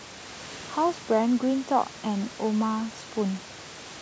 Housebrand Green Dot and O'ma Spoon